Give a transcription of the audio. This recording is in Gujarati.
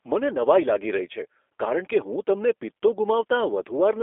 મને નવાઈ લાગી રહી છે, કારણ કે હું તમને પિત્તો ગુમાવતાં વધુ વાર